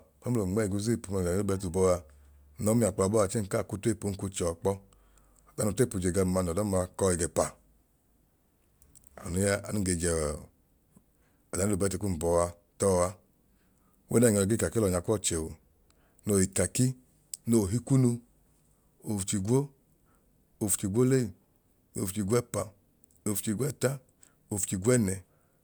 mẹml'onmẹ ẹgu zipu unu ẹga nei l'ubẹlt bọọaa nlọ mia kwọ wabọa chẹẹ nkaa k'utepuu nku chọọ kpọ ọda n'utepu je gam ma nl'ọdọma kọ ẹgẹpa anu ya anun ge jọọ ọda nei l'ubẹlt kum bọọ a tọọ a. Weather n'yọi g'ikaki l'ọnyakwọchẹ oo noo ikaki n'ohi kunu ofuchigwo, ofuchigwolei, ofuchigwẹẹpa, ofuchigwẹẹta ofuchigẹẹne,